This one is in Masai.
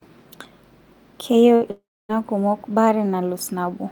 Keyieu kumok baare nalus nabo.